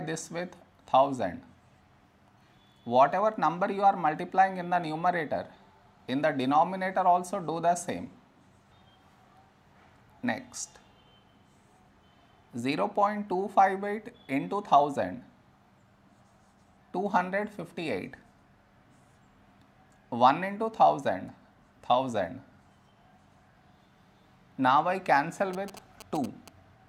this with 1000. Whatever number you are multiplying in the numerator, in the denominator also do the same. Next, 0.258 into 1000, 258. 1 into 1000, 1000. Now I cancel with 2.